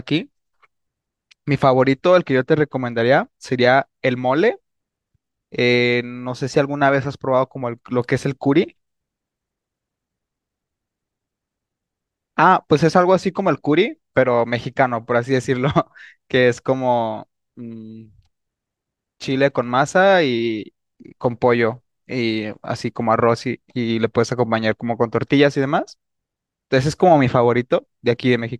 aquí. Mi favorito, el que yo te recomendaría, sería el mole. Eh, no sé si alguna vez has probado como el- lo que es el curi. Ah, pues es algo así como el curi, pero mexicano, por así decirlo, que es como... mm, chile con masa y y con pollo y así como arroz y, y le puedes acompañar como con tortillas y demás. Entonces es como mi favorito de aquí de México.